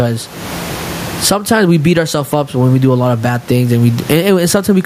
Because sometimes we beat ourselves up when we do a lot of bad things, and we and, and sometimes we